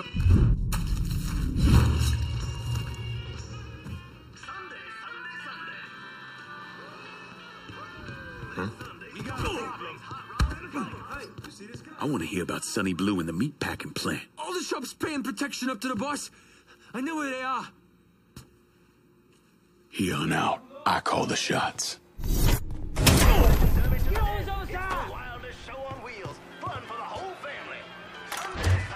Huh? I want to hear about Sonny Blue and the meatpacking plant. All the shops paying protection up to the boss. I know where they are. Here on out, I call the shots.